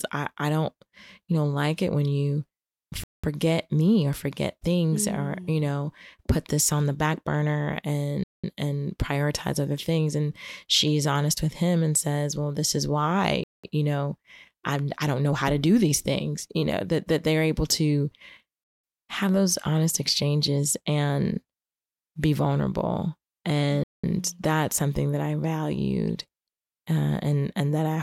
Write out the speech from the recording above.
i i don't you know like it when you forget me or forget things mm-hmm. or mm. you know put this on the back burner and and prioritize other things and she's honest with him and says well this is why you know i i don't know how to do these things you know that that they're able to have those honest exchanges and be vulnerable and mm. that's something that i valued uh, and and that I